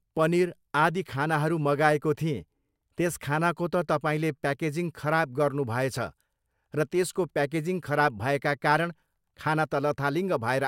पनिर, आदि खानाहरू मगाएको थिएँ, त्यस खानाको त तपाईँले प्याकेजिङ खराब गर्नु भएछ र त्यसको प्याकेजिङ खराब भएका कारण खाना त लथालिङ्ग भएर